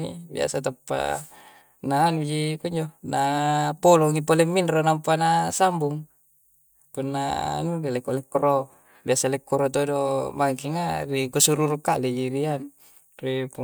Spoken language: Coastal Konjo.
ni' biasa tappaa na anu ji pinjo, na polong ing pale ngindro na mpana sambung. Punna anu lekko-lekko'ro biasa lekko'ro to do mai ki nga re' kusuru ru kalle ji di anu, di